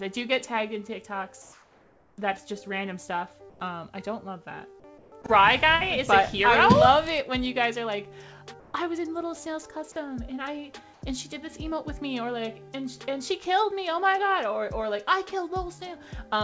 I do get tagged in TikToks that's just random stuff. Um, I don't love that. Rye guy is but a hero. I love it when you guys are like, I was in Little Snail's custom and I and she did this emote with me, or like, and and she killed me. Oh my god, or or like I killed Little Snail,